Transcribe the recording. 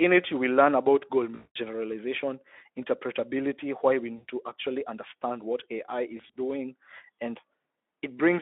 in it, you will learn about goal misgeneralization, interpretability, why we need to actually understand what AI is doing. And it brings